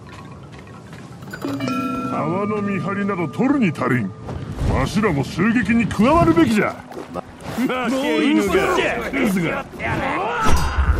川の見張りなど取るに足りんわしらも襲撃に加わるべきじゃ負け犬がクズが